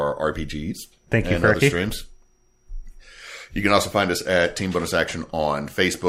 our RPGs. Thank you, and Ferky. other streams. You can also find us at Team Bonus Action on Facebook,